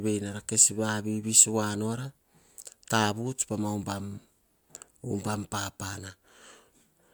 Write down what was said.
kes vavivis voa nora poh ubam papana.